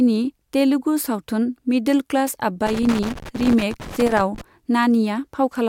तेलुगु सावथुन 'middle class आब्बायी'नि remake जेराव नानीआ फाव